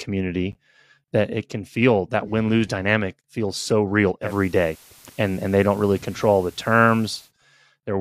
community, that it can feel that win lose dynamic feels so real every day. And and they don't really control the terms. They're